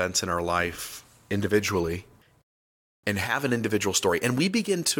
events in our life individually and have an individual story. And we begin to